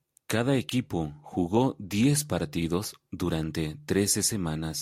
Cada equipo jugó diez partidos durante trece semanas.